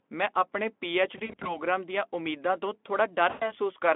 ਮੈਂ ਆਪਣੇ PhD. Programme ਦੀਆਂ ਉਮੀਦਾਂ ਤੋਂ ਥੋੜ੍ਹਾ ਡਰ ਮਹਿਸੂਸ ਕਰ